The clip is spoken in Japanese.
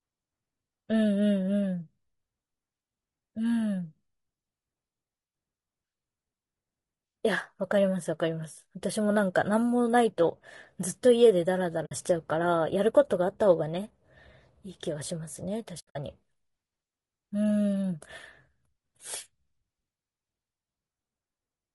うんうんうん。うん。いや、わかりますわかります。私もなんか何もないとずっと家でダラダラしちゃうから、やることがあった方がね、いい気はしますね。確かに。うん。うん